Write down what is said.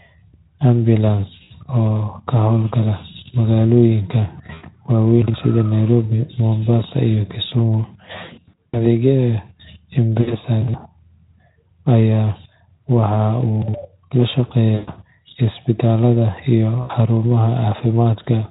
ambulances oo ka howl gala magaalooyinka waaweyn sida Nairobi, Mombasa iyo Kisumu. Adeegga ambulance-ka waxa uu la shaqeeyaa isbitaallada iyo xarumaha caafimaadka